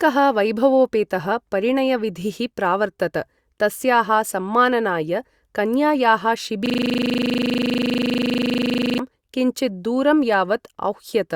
एकः वैभवोपेतः परिणयविधिः प्रावर्तत, तस्याः सम्माननाय कन्यायाः शिबिका किञ्चित् दूरं यावत् औह्यत।